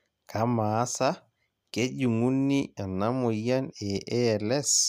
kamaa sa kejung'uni ena moyian e ALS?